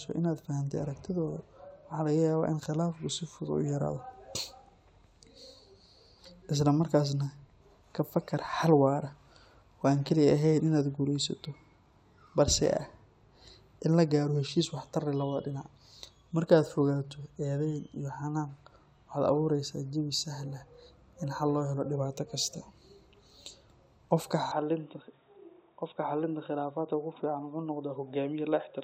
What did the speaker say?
in aad fahantay aragtidooda, waxa laga yaabaa in khilaafku si fudud u yaraado. Isla markaasna, ka fakar xal waara oo aan kaliya ahayn in aad guulaysato, balse ah in la gaaro heshiis waxtar leh labada dhinac. Marka aad ka fogaato eedeyn iyo xanaaq, waxaad abuureysaa jawi sahla in xal loo helo dhibaato kasta. Qofka xalinta khilaafaadka ku fiican wuxuu noqdaa hogaamiye la